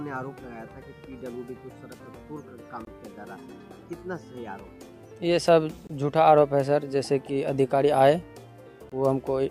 ने आरोप लगाया था कि पीडब्ल्यूडी कुछ सड़क कर काम किया जा रहा है कितना सही आरोप ये सब झूठा आरोप है सर जैसे कि अधिकारी आए वो हमको